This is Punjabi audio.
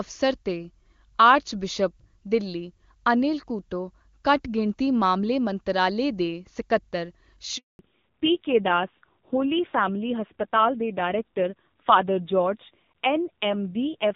ਅਵਸਰ ਤੇ ਆਰਕਬਿਸ਼ਪ, ਦਿੱਲੀ, ਅਨਿਲ ਕੂਟੋ ਘੱਟਗਿਣਤੀ ਮਾਮਲੇ ਮੰਤਰਾਲੇ ਦੇ ਸਕੱਤਰ Shri P. K. Das, Holy Family ਹਸਪਤਾਲ ਦੇ ਡਾਇਰੈਕਟਰ ਫਾਦਰ ਜਾਰਜ, ਐੱਨਐੱਮਡੀਐੱਫਸੀ